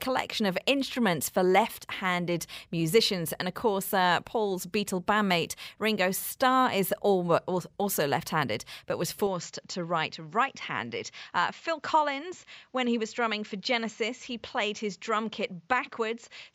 collection of instruments for left handed musicians. And of course, uh, Paul's Beatle bandmate Ringo Starr is also left handed, but was forced to write right handed. Uh, Phil Collins, when he was drumming for Genesis, he played his drum kit backwards,